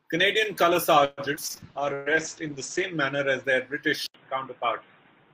Canadian colour sergeants are addressed in the same manner as their British counterparts.